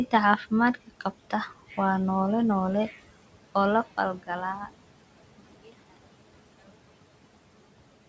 Ciidda caafimaadka qabta waa noole noole oo la falgala biyaha, hawada, iyo walxaha